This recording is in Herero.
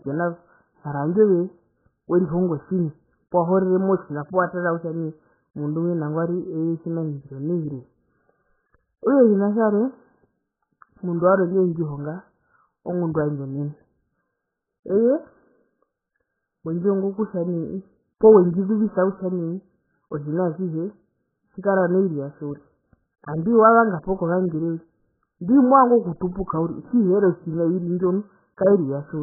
kenazo mara handje ove werihongo tjina poo wahorere motjina poo watara kutja nai omundu mgwi nangwari eye tjimahingire onai re. Okutja otjina tjarwe omundu warwe ngwendjihonga ongundwandje onene, eye wendjihonga kutja nai poo wendjizuvisa kutja nai otjina atjihe tjikara noiri yatjo uriri andi wavanga poo kovangere uriri andi movanga okutupuka uriri tjiheri otjina oiri ndjo nu kairi yatjo